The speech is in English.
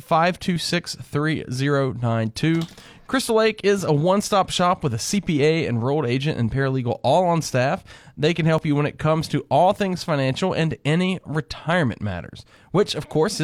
526 3092. Crystal Lake is a one stop shop with a CPA, enrolled agent, and paralegal all on staff. They can help you when it comes to all things financial and any retirement matters, which, of course,